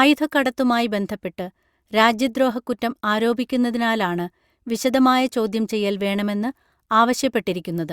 ആയുധക്കടത്തുമായി ബന്ധപ്പെട്ട് രാജ്യദ്രോഹ കുറ്റം ആരോപിക്കുന്നതിനാലാണ് വിശദമായ ചോദ്യംചെയ്യൽ വേണമെന്ന് ആവശ്യപ്പെട്ടിരിക്കുന്നത്